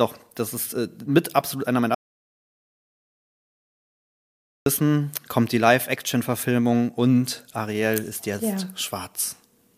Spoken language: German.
doch, das ist äh, mit absolut einer meiner wissen, kommt die Live-Action-Verfilmung und Ariel ist jetzt ja. schwarz.